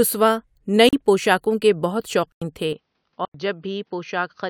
رسوا نئی پوشاکوں کے بہت شوقین تھے جب بھی پوشاک